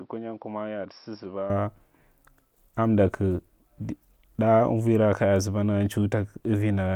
kunyan kuma ya a ta sa zuba a mdaku ɗa ammi r aka ya zuba dan, dau ta avida gan